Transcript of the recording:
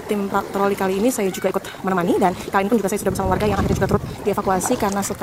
tim patroli kali ini saya juga ikut menemani dan kali ini pun juga saya sudah bersama warga yang akhirnya juga turut dievakuasi karena setelah